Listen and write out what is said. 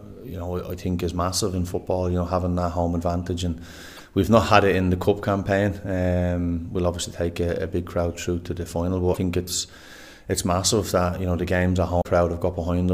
you know I think is massive in football. You know having that home advantage and we've not had it in the cup campaign. Um, we'll obviously take a, a big crowd through to the final, but think it's it's massive that you know the games at home crowd have got behind